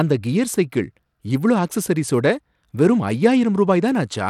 அந்த gear cycle, இவ்ளோ அக்சஸரீஸோட வெறும் ஐய்யாயிரம் ரூபாய் தான் ஆச்சா?